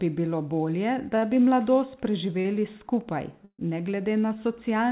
bi bilo bolje, da bi mladost preživeli skupaj, ne glede na socialne,